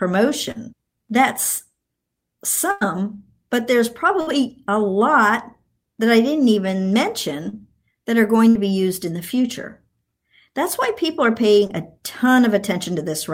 promotion. That's some, but there's probably a lot that I didn't even mention that are going to be used in the future. That's why people are paying a ton of attention to this